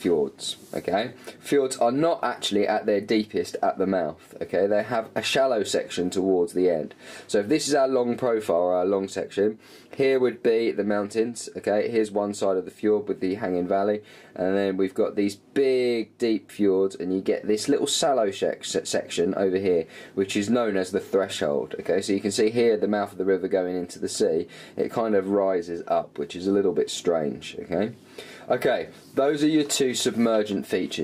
fjords, okay? Fjords are not actually at their deepest at the mouth, okay? They have a shallow section towards the end. So if this is our long profile our long section, here would be the mountains, okay? Here's one side of the fjord with the hanging valley, and then we've got these big deep fjords, and you get this little shallow section over here, which is known as the threshold, okay? So you can see here the mouth of the river going into the sea, it kind of rises up, which is a little bit strange, okay? Okay, those are your two submergent features.